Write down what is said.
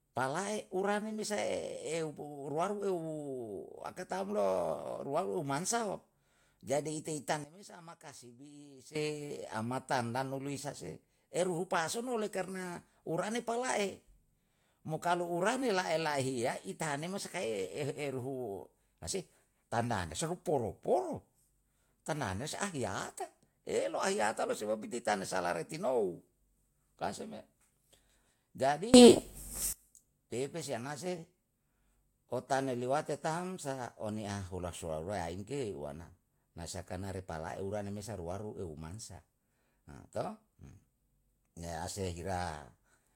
palae urane me sae eu ruaru eu aka tam lo ruaru mansao. Jadi ite itane me sa ama kasibi, ise ama tandan lisa se eruhu pason oleh karna urane pala'e, mo kalu urane laela ihiya. tahane masakae ye ehe eruhu sa se? Tanane sahu poro poro, tanane sa ahiyate elo ahiyata lo sebab piri tana salaritinou, kan se me. jadi pepesi anase otana liwate tam sa one ahula suarua ahin ke wana, na sakana re palae ura ra mesa ruaru eu mansa to? Nyease hira